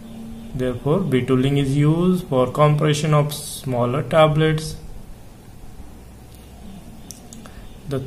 Therefore, B tooling is used for compression of smaller tablets. The